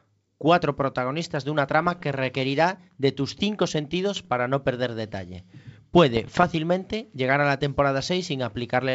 Cuatro protagonistas de una trama que requerirá de tus cinco sentidos para no perder detalle. Puede fácilmente llegar a la temporada 6 sin aplicarle